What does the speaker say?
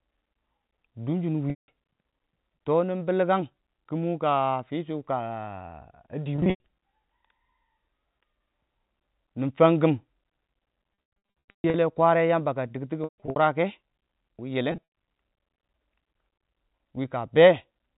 dunshin ingwi tɔ nɪ bulkang kimwɔ kə fidhɔ kə, dɪɪ wɪɪn, nɪ fangkim yɪ yələ kware Yamba ka diktikim kurake, yi yɪlɪn wika bɛɛ